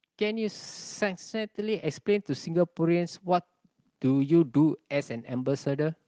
can you succinctly explain to Singaporeans what do you do as an ambassador